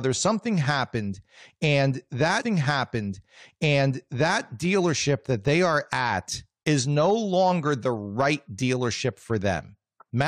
something happened, and that dealership that they are at is no longer the right dealership for them